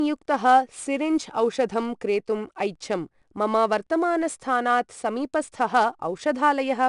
syringe औषधं क्रेतुम् ऐच्छम्, मम वर्तमानस्थानात् समीपस्थः औषधालयः